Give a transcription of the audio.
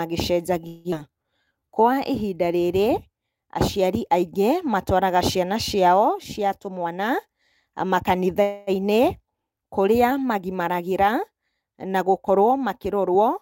magĩcenjagia, kwa ihinda rĩrĩ, aciari aingĩ matwaraga ciana ciao cia tũmwana makanitha-inĩ, kũrĩa magimagĩra, na gũkorwo makĩrorwo